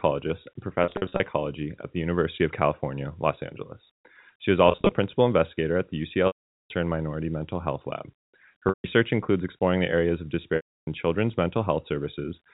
psychologist and professor of psychology at the University of California, Los Angeles. She is also the principal investigator at the UCLA Culture and Minority Mental Health Lab. Her research includes exploring the areas of disparities in children's mental health services,